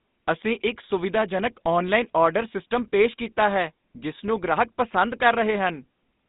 ਅਸੀਂ ਇੱਕ ਸੁਵਿਧਾਜਨਕ ਔਨਲਾਈਨ ਆਰਡਰ ਸਿਸਟਮ ਪੇਸ਼ ਕੀਤਾ ਹੈ ਜਿਸ ਨੂੰ ਗ੍ਰਾਹਕ ਪਸੰਦ ਕਰ ਰਹੇ ਹਨ।